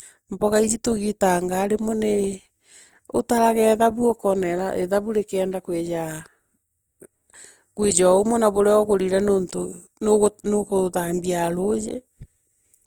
iiji tugitangaa rimwe ni utaraga ithabu ukona vithabu rikienda kwija kwija ooumwe na urea ugurire nontu nukuthambia a ruuji